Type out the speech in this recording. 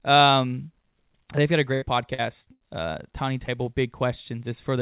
Um, they've got a great podcast, Tiny Table Big Questions. It's for their